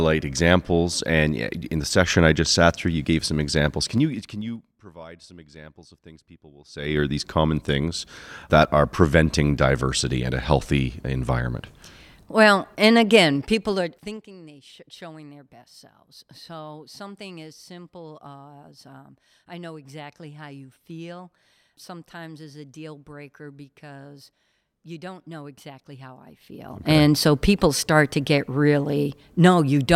highlight examples, and in the section I just sat through, you gave some examples. Can you can you provide some examples of things people will say or these common things that are preventing diversity and a healthy environment? Well, and again, people are thinking they sh- showing their best selves. So something as simple as um, I know exactly how you feel sometimes is a deal breaker because you don't know exactly how I feel. Okay. And so people start to get really, no, you